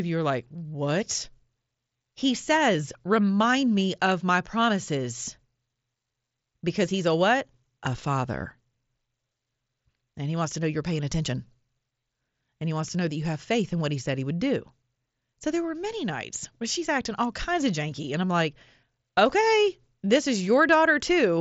of you are like, what? He says, Remind me of my promises. Because he's a what? A father. And he wants to know you're paying attention. And he wants to know that you have faith in what he said he would do. So there were many nights where she's acting all kinds of janky. And I'm like, okay, this is your daughter too.